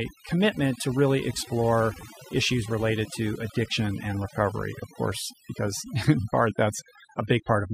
commitment to really explore issues related to addiction and recovery, of course, because in part that's a big part of